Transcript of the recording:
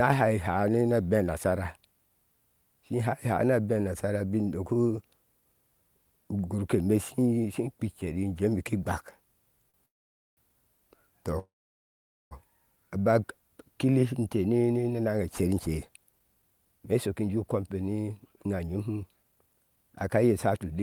háhá no obei nasara ni háhá na bee nasara shana bin doku ugurke me shikpeni jeme ki gbak tɔ kiba kilihi ente ni nine naŋe cer in ce me shok ijiu compeni naŋ nyom hum aka yesha atii